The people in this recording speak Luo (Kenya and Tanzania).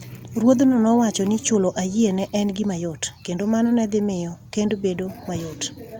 Ruodh'no nowacho ni chulo ayie ne en gima yot, kendo mano ne dhi miyo kend obed mayot.